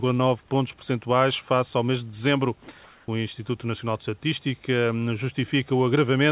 pontos percentuais face ao mês de dezembro. O Instituto Nacional de Estatística hum, justifica o agravamento